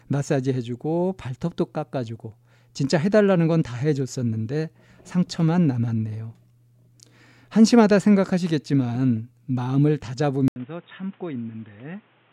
마사지 해주고 발톱도 깎아주고 진짜 해달라는 건 다 해줬었는데 상처만 남았네요. 한심하다 생각하시겠지만 마음을 다잡으면서 참고 있는데